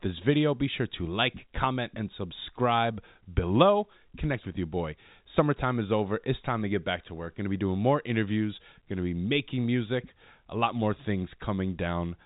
this video. Be sure to like, comment, and subscribe below. Connect with your boy. Summertime is over. It's time to get back to work. Going to be doing more interviews, going to be making music a lot more things coming down